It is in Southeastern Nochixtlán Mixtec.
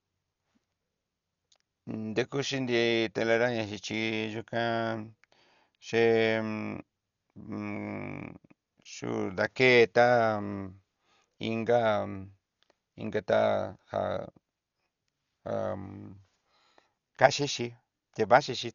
dekú xhí ndí telaraña xhí, yukán chén yuul daketá ingá inga tá'a já já'a kaxhixi tavaxhi